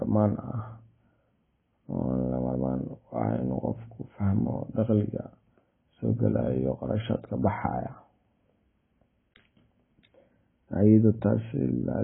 maarmaan u ah in qofku fahmo dakhliga soo galaya iyo kharashaadka baxaya. Iyadoo taas la